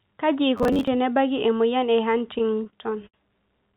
Kaji eikoni tenebaki emoyian e Huntington?